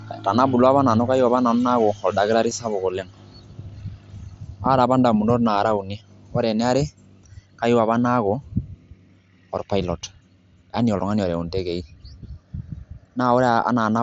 tenabulu apa nanu kayieu apa nanu naaku olakitari sapuk oleng kaata , ndamunot nara uni , ore eniare kayieu apa naaku orpilot yani oltungani oreu intekei naa ore enaa